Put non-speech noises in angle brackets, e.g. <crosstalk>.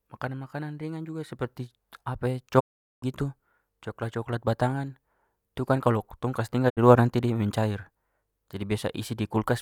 makanan-makanan ringan juga seperti <hesitation> begitu, coklat-coklat batangan, itu kan kalau tong kasih tinggal luar nanti dia mencair, jadi biasa isi di kulkas